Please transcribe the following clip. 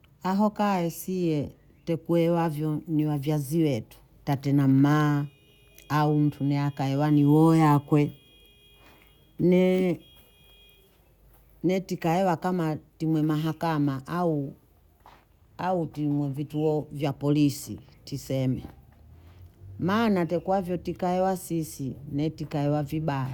Ao kae sie ntekueavyo na wazazi wetu tate na mma au mtu akaeniaokwe ne- netika oya ka timu ya mahakama au ti vituo vya polisi tuseme, mana tekavyo tikaewa sisi netika vibaya